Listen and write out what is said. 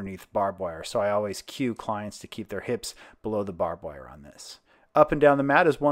underneath barbed wire. So I always cue clients to keep their hips below the barbed wire on this up and down the mat is one